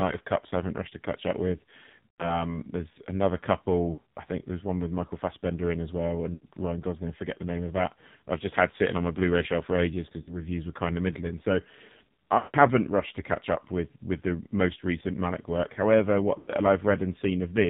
Knight of Cups I haven't rushed to catch up with. Um, there's another couple. I think there's one with Michael Fassbender in as well and Ryan Gosling. I forget the name of that. I've just had sitting on my Blu-ray shelf for ages because reviews were kind of middling. So I haven't rushed to catch up with, with the most recent Malick work. However, what little I've read and seen of this,